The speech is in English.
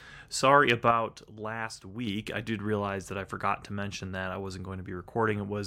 sorry about last week. I did realize that I forgot to mention that I wasn't going to be recording. It was